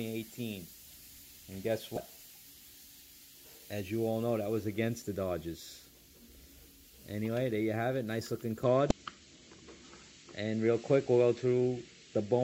2018. And guess what? As you all know, that was against the Dodgers. Anyway, there you have it. Nice looking card. And real quick, we'll go through the